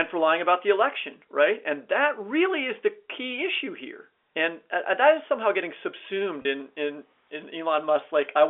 for lying about the election, right? And that really is the key issue here and uh, uh, that is somehow getting subsumed in in in Elon Musk. Like I